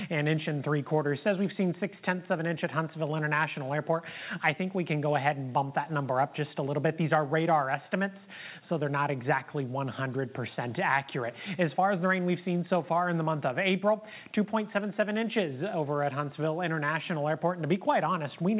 an inch and three quarters. Says we've seen six tenths of an inch at Huntsville International Airport. I think we can go ahead and bump that number up just a little bit. These are radar estimates, so they're not exactly 100% accurate. As far as the rain we've seen so far in the month of April, 2.77 inches over at Huntsville International Airport. And to be quite honest, we